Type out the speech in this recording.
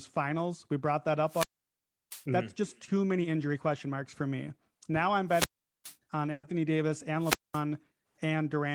finals. We brought that up That's mm-hmm. just too many injury question marks for me. Now I'm on Anthony Davis and LeBron and Durant